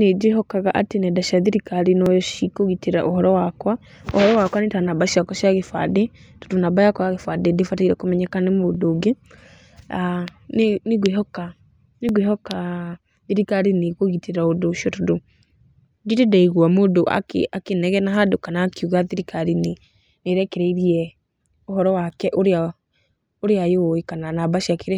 nĩnjĩhokaga atĩ nenda cia thirikari no cikũgitĩra ũhoro wakwa, ũhoro wakwa nĩ ta namba ciakwa cia gĩbandĩ, tondũ namba yakwa ya gĩbandĩ ndĩbataire kũmenyeka nĩ mũndũ ũngĩ. Nĩ ngwĩhoka thirikari nĩ ĩkũgitĩra ũndũ ũcio tondũ ndirĩ ndaigua mũndũ akĩnegena handũ kana akiuga atĩ thirikari nĩ ĩrekereire ũhoro wake ũrĩa yũĩ kana namba ciake irĩa